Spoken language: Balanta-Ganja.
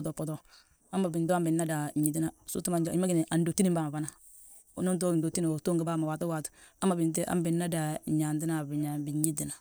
toboto, hamma binto han bina dan ñitina, situma hi ma gina andotinin bàa ma fana. Unan to ndotine utto ngi bàa ma, waato waat hamma bintéy han bina dan yaantina a biñaŋ, binñitina.